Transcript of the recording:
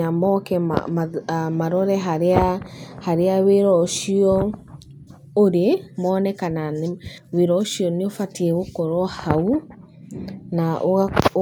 moke marore harĩa harĩa wĩra ũcio ũrĩ, mone kana nĩ wĩra ũcio nĩ ũbatiĩ gũkorwo hau, na